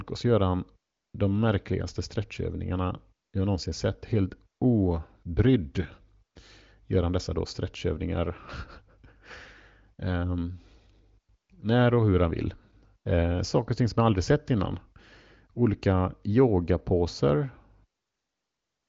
Och så gör han de märkligaste stretchövningarna jag någonsin sett. Helt obrydd gör han dessa då stretchövningar. eh, när och hur han vill. Eh, saker och ting som jag aldrig sett innan. Olika yogaposer